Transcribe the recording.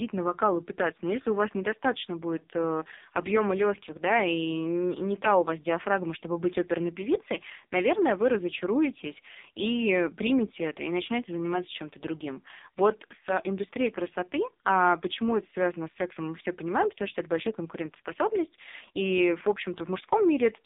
на вокал и пытаться, но если у вас недостаточно будет э, объема легких, да, и не та у вас диафрагма, чтобы быть оперной певицей, наверное, вы разочаруетесь и примете это, и начнете заниматься чем-то другим. Вот с индустрией красоты, а почему это связано с сексом, мы все понимаем, потому что это большая конкурентоспособность, и в в общем-то, в мужском мире это